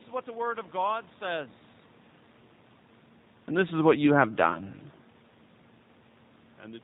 is what the Word of God says, and this is what you have done. And the